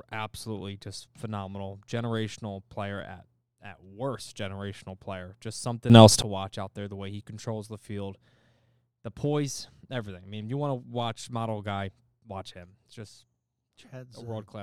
absolutely, just phenomenal, generational player at at worst, generational player. Just something else to watch out there. The way he controls the field, the poise, everything. I mean, you want to watch model guy, watch him. It's just Chad's a world class